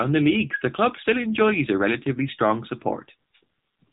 the leagues the club still enjoys a relatively strong support.